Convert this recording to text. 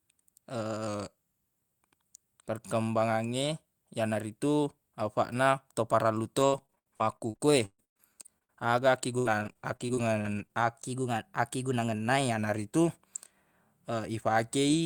perkembangangnge yanaritu afaq na toparellu to makkukue aga akkigunan- akkigungangeng- akkigunangenna yanaritu ifake i